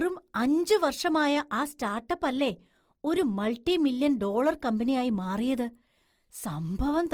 അഞ്ചു വര്‍ഷമായ ആ സ്റ്റാർട്ടപ്പ് അല്ലേ ഒരു മള്‍ടിമില്ല്യന്‍ ഡോളർ കമ്പനിയായി മാറിയത്; സംഭവം